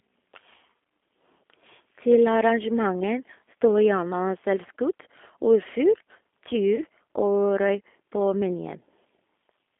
Til arrangementer står gjerne selvskutt orrfugl , tiur og røy på menyen.